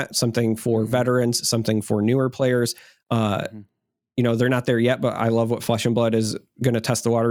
something for mm-hmm. veterans, something for newer players. Uh, mm-hmm. You know, they're not there yet, but I love what Flesh and Blood is going to test the waters